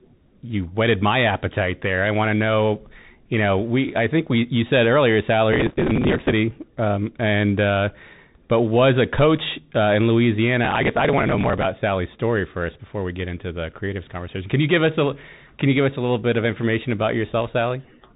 you whetted my appetite there. I want to know, you know, we I think we you said earlier Sally in New York City, um, and uh, but was a coach uh, in Louisiana. I guess I would want to know more about Sally's story first before we get into the creatives conversation. Can you give us a can you give us a little bit of information about yourself, Sally?